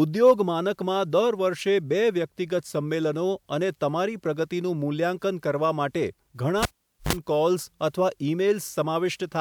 ઉદ્યોગ માનકમાં દર વર્ષે બે વ્યક્તિગત સમ્મેલનો અને તમારી પ્રગતિનું મૂલ્યાંકન કરવા માટે ઘણા કૉલ્સ અથવા ઇમેઇલ્સ સમાવિષ્ટ